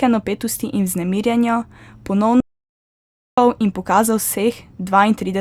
napetosti in vznemirjenja, ponovno in pokazal vseh dvaintrideset